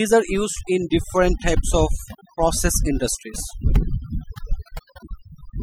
These are used in different types of process industries.